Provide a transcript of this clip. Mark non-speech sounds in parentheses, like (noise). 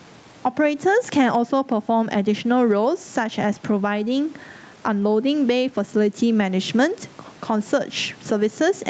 operators can also perform additional roles such as providing unloading bay facility management (unintelligible) concierge services